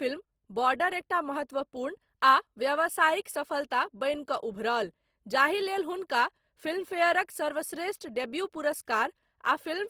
film 'Border' एकटा महत्वपूर्ण आ व्यावसायिक सफलता बनि कऽ उभरल, जाहि लेल हुनका फिल्मफेयरक सर्वश्रेष्ठ डेब्यू पुरस्कार आ